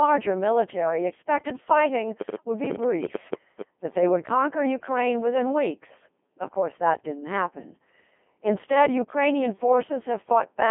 larger military expected fighting would be brief, that they would conquer Ukraine within weeks. Of course, that didn't happen. Instead, Ukrainian forces have fought